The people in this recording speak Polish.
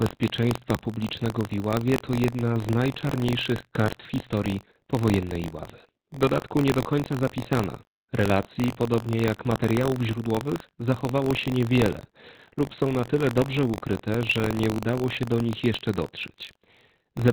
Bezpieczeństwa Publicznego w Iławie to jedna z najczarniejszych kart w historii powojennej Iławy. W dodatku nie do końca zapisana. Relacji, podobnie jak materiałów źródłowych, zachowało się niewiele lub są na tyle dobrze ukryte, że nie udało się do nich jeszcze dotrzeć.